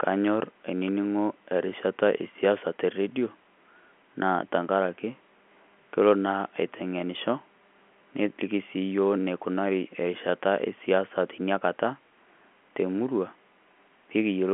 Kanyorr ainining'o erishata esiasa te rredio, naa tengaraki kelo sii aiteng'enisho neliki sii iyiok eneikunari erishata esiasa tena Kata te murua pee kiyiolou